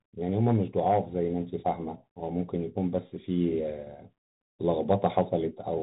يعني هما مش ضعاف زي ما انت فاهمة هو ممكن يكون بس في آه، لخبطة حصلت